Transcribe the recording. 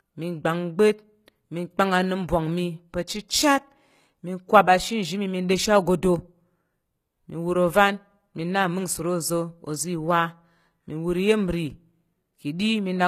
mi kpang bak mi kpang a nung mɓyang mi pa̱ chichat mi kwaba shimshimi mi nda sha godo mi wuro van mi na ming sur oza̱ wa mi wur iyemri kadi mi a